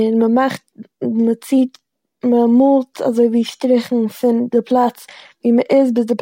און מ'מאכט- מ'ציט- מ'מאלט אזויווי שטריכן פון די פלאץ וואו מ'איז ביז די